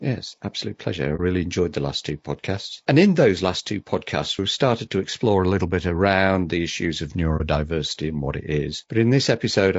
Yes, absolute pleasure. I really enjoyed the last two podcasts. And in those last two podcasts, we've started to explore a little bit around the issues of neurodiversity and what it is. But in this episode, I